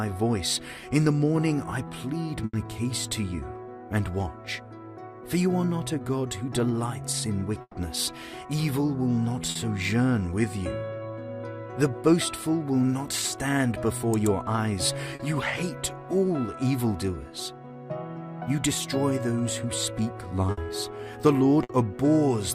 voice. In the morning I plead my case to you and watch. For you are not a God who delights in wickedness. Evil will not sojourn with you. The boastful will not stand before your eyes. You hate all evildoers. You destroy those who speak lies. The Lord abhors